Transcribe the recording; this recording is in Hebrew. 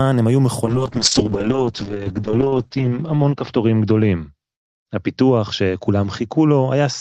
הם היו מכונות מסורבלות וגדולות עם המון כפתורים גדולים. הפיתוח שכולם חיכו לו היה